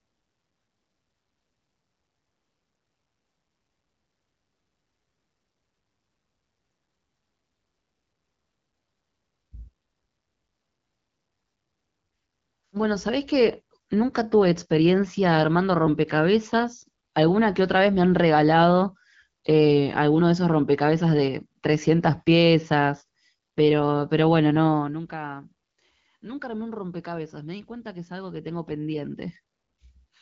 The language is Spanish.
Bueno, sabés que nunca tuve experiencia armando rompecabezas. Alguna que otra vez me han regalado eh, alguno de esos rompecabezas de 300 piezas, pero, pero bueno, no, nunca, nunca armé un rompecabezas. Me di cuenta que es algo que tengo pendiente.